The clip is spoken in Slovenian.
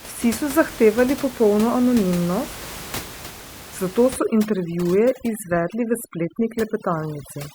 Vsi so zahtevali popolno anonimnost, zato so intervjuje izvedli v spletni klepetalnici.